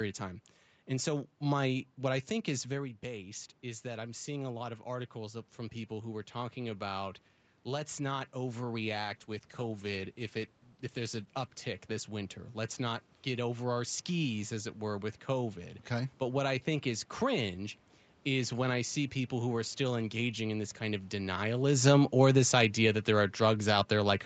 period of time. And so my what I think is very based is that I'm seeing a lot of articles from people who were talking about let's not overreact with COVID if it if there's an uptick this winter. Let's not get over our skis as it were with COVID. Okay. But what I think is cringe is when I see people who are still engaging in this kind of denialism or this idea that there are drugs out there like